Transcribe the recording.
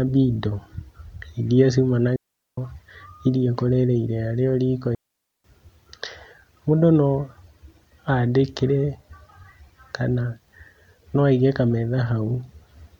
athambie indo, iria ciuma na iria ekũrĩrĩire arĩ o riiko-inĩ, mũndũ no aandĩkĩre kana no aige kametha hau